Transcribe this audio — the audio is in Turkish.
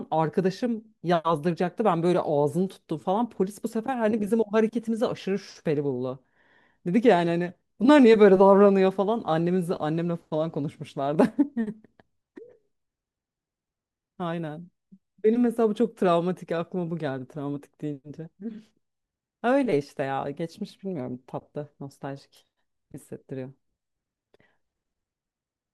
Arkadaşım yazdıracaktı. Ben böyle ağzını tuttum falan. Polis bu sefer hani bizim o hareketimizi aşırı şüpheli buldu. Dedi ki yani hani bunlar niye böyle davranıyor falan. Annemizle annemle falan konuşmuşlardı. Aynen. Benim mesela bu çok travmatik. Aklıma bu geldi travmatik deyince. Öyle işte ya. Geçmiş bilmiyorum. Tatlı, nostaljik hissettiriyor.